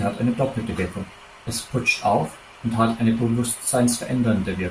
hat eine doppelte Wirkung: Es putscht auf und hat eine bewusstseinsverändernde